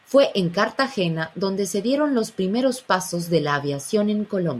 Fue en Cartagena donde se dieron los primeros pasos de la aviación en Colombia.